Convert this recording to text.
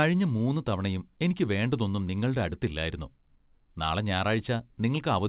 കഴിഞ്ഞ മൂന്ന് തവണയും എനിക്ക് വേണ്ടതൊന്നും നിങ്ങളുടെ അടുത്തില്ലായിരുന്നു ,നാളെ ഞായറാഴ്ച നിങ്ങൾക്ക്